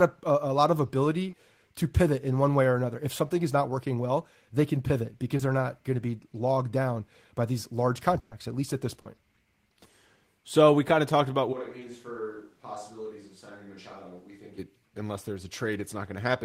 of a, a lot of ability to pivot in one way or another. If something is not working well, they can pivot because they're not going to be logged down by these large contracts, at least at this point. So we kind of talked about what it means for possibilities of signing Machado. We think it, unless there's a trade, it's not going to happen.